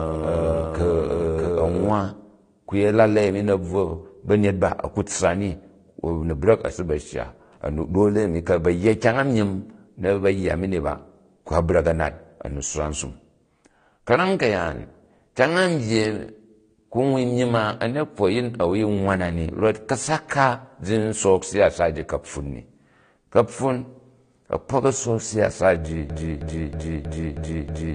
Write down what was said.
ku a nwwa ku yet a̱lelei anni na̱ bvwo ba̱nyut ba a ku tssa ni, a̱ ni bra̱k a si ba shya dole ani ku a ba yya kyang a myim na̱ ba yya nu ni ba, tha̱ a̱ bra̱k a̱ nat a̱ ni sswa nsum. Ka̱ram ka̱yaan, kyang an byyi ku n wa myim a a̱nekwo a̱yin, a wai nuwa na ni vot ka̱sak ka zi n sook siyasa ji kaptun ni. Ka̱pfun a̱kpok a̱sook siyasa ji